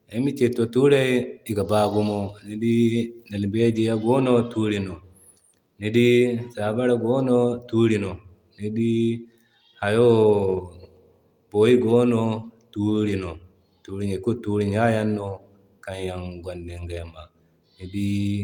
Ay ma ci to tuurey iga ba gumo, ni dii dalbejiya gono tuuri no, ni dii sabara gono turi no, ni dii hayo boyi gono turi no, tuuri na kulu tuuri no kan yan gonda ingay ma. Ni dii